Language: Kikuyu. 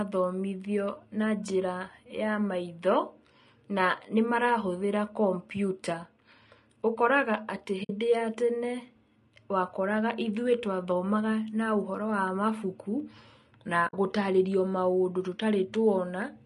marathomithio na njĩra ya maitho, na nĩ marahũthĩra kompyuta. ũkoraga atĩ, hĩndĩ ya tene wakoraga ithuĩ twathomaga na ũhoro wa mabuku, na gũtarĩrio maũndũ tũtarĩ tuona,